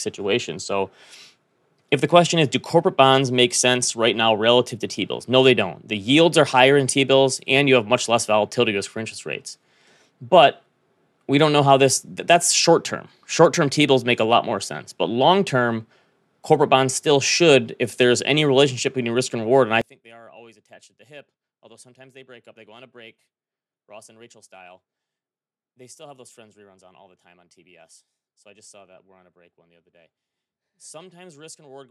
situation. So if the question is, do corporate bonds make sense right now relative to T bills? No, they don't. The yields are higher in T bills, and you have much less volatility as for interest rates. But we don't know how this, that's short term. Short term T bills make a lot more sense. But long term, corporate bonds still should, if there's any relationship between risk and reward, and I think they are always attached at the hip, although sometimes they break up, they go on a break, Ross and Rachel style. They still have those Friends reruns on all the time on TBS. So I just saw that we're on a break one the other day. Sometimes risk and reward